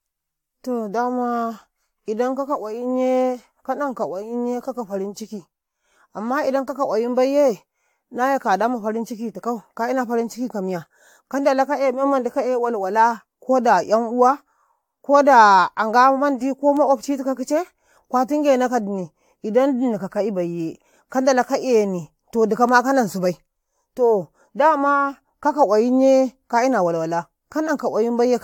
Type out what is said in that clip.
to dama idan kaka qwayimye ka nanka qwayimye kaka farinciki, amma idan kaka qwayimbaiye naye kada ma farin cikitikau ka ina farin ciki ka miya kandala ka'e memmandi ka'e walwala koda 'yanuwa kodaa anga koda ma'obcitikau kice kwatingena ka dini, idan dini kaka'ibayye kandala kaleni to dikcima kanansibai to dama kaka qwayimye ka ina walwala ka nanka qwayimbaiyye